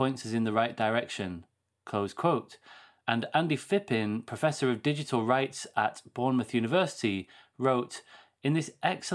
points us in the right direction. Close quote. And Andy Phippen, Professor of Digital Rights at Bournemouth University, wrote In this excellent